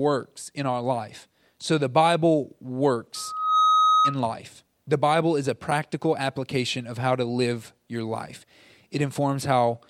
works in our life. So the Bible works in life. The Bible is a practical application of how to live your life. It informs how